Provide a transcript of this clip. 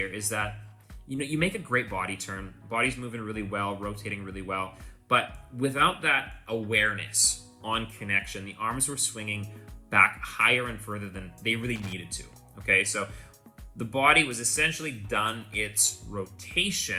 is that you know you make a great body turn, body's moving really well, rotating really well, but without that awareness on connection, the arms were swinging back higher and further than they really needed to. Okay, so the body was essentially done its rotation